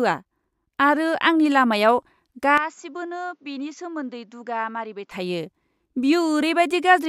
होआ आरो आंनि लामायाव गासिबोनो बेनि सोमोन्दै दुगा मारिबाय थायो। बियो ओरैबादि गाज्रि